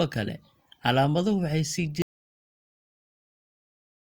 kale, calaamaduhu waxay sii jiri